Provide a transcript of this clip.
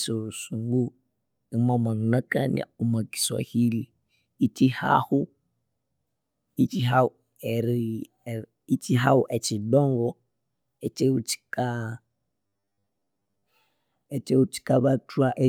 lhusungu imwamwanganakania omwakiswahili. Ikyihahu, ikyihahu ikyihahu ekyidongo ekyilwi kyika ekyilwikyikabathwamu